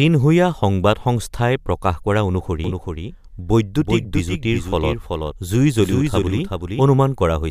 Xinhua সংবাদ সংস্থাই প্ৰকাশ কৰা অনুসৰি, বৈদ্যুতিক বিজুতিৰ ফলত জুই জ্বলি উঠা বুলি অনুমান কৰা